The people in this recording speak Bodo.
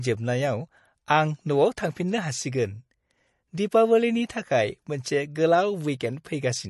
जोबनायाव आं न'आव थांफिननो हासिगोन। दिपावलीनि थाखाय मोनसे गोलाव विकेन्ड फैगासिनो